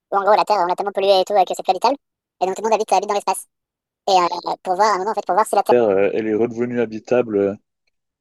où en gros, la Terre, on l'a tellement polluée et tout euh, que c'est plus habitable. Et donc, tout le monde habite, habite dans l'espace. Et euh, pour voir, à un moment, en fait, pour voir si la Terre, euh, elle est redevenue habitable, euh,